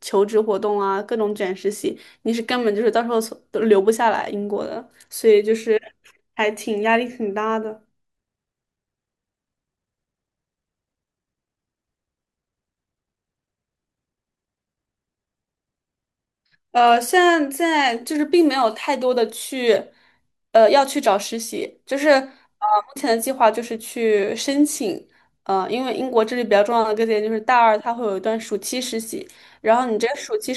求职活动啊，各种卷实习，你是根本就是到时候从都留不下来英国的，所以就是还挺压力挺大的。呃，现在就是并没有太多的去，呃，要去找实习，就是呃，目前的计划就是去申请，呃，因为英国这里比较重要的一个点就是大二它会有一段暑期实习，然后你这个暑期